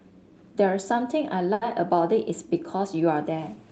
there's something I like about it because you're there